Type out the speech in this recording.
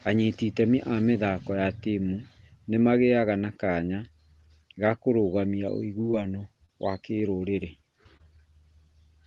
Anyiti itemi a mĩthako ya timu nĩ nagĩaga na kanya ga kũrũgamia ũiguano wa kĩrũrĩrĩ,